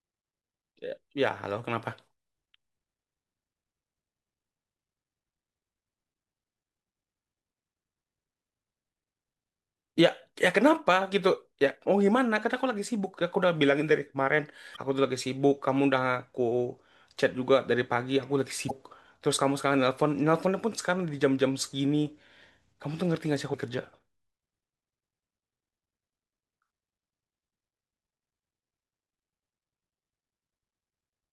ya ya, halo kenapa ya ya kenapa gitu ya oh gimana kata aku lagi sibuk aku udah bilangin dari kemarin aku tuh lagi sibuk kamu udah aku chat juga dari pagi aku lagi sibuk terus kamu sekarang nelpon nelponnya pun sekarang di jam-jam segini kamu tuh ngerti gak sih aku lagi kerja